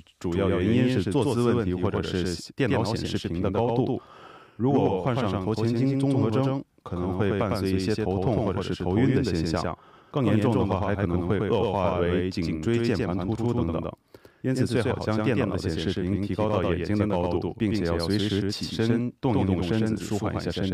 主要原因是坐姿问题或者是电脑显示屏的高度。如果患上头前倾综合征，可能会伴随一些头痛或者是头晕的现象。更严重的话，还可能会恶化为颈椎、键盘突出等等。因此，最好将电脑的显示屏提高到眼睛的高度，并且要随时起身动一动身子，舒缓一下身